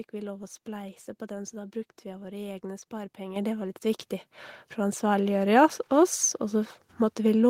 fikk vi lov å spleise på den, så da brukte vi av våre egne sparepenger, det var litt viktig for å ansvarliggjøre jås oss og så f måtte vi